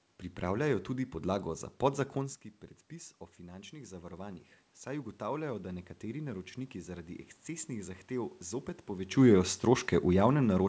Pripravljajo tudi podlago za podzakonski predpis o finančnih zavarovanjih, saj ugotavljajo, da nekateri naročniki zaradi ekscesnih zahtev zopet povečujejo stroške v javnem